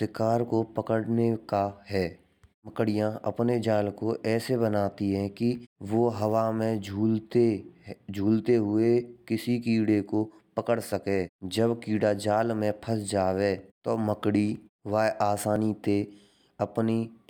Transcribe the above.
शिकार को पकड़ने का है। मकड़िया अपने जाल को ऐसे बनाती है कि वह हवा में झूलते झूलते हुए किसी कीड़े को पकड़ सके। जब कीड़ा जाल में फँस जावे तो मकड़ी वह आसानी से अपने